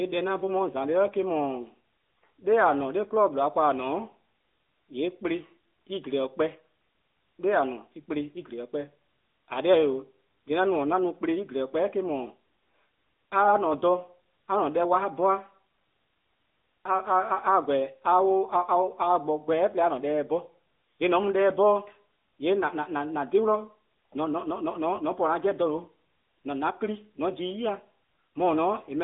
deh 'an 'bhorn 'on 'ye-a :za :neheh' eh 'dhu, 'nor :a :ne-a, 'norm 'kwi'nehbo: :bluhba ken :a :ne-a' :yee' kplen en :glen-dih kpor+, 'nor :a :ne-a 'kplen en :gleh-dih kpor+ :eh :korn dhih eh-: 'wee', 'deh :eh :korn dhih 'an no kplen :hlen-dih kpor+-', :mor a :ne dha :a-a' deh dih 'bhorn-eh, a :korn a 'ye bo :gweh 'de a 'ye deh-dih 'bhorn, :yee' :mor :an mu deh-dih 'bhorn :yee' :an dhe dih, :mor :on po-a an 'jeh :dha :due', :an-a 'kpa+ :mor :on pobo-ih ya, :mor :on :ne 'o :eh gweh